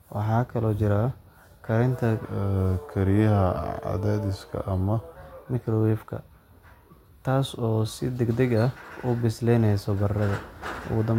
Waxaa kaloo jira karinta kariyaha cadaadiska ama microwave-ka, taas oo si degdeg ah u bisleynaysa baradhada. Ugu